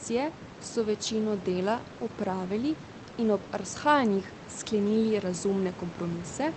so večino dela opravili in ob razhajanjih sklenili razumne kompromise,